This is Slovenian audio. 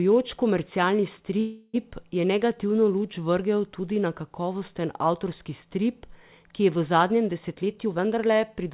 komercialni strip je negativno luč vrgel tudi na kakovosten avtorski strip, ki je v zadnjem desetletju vendarle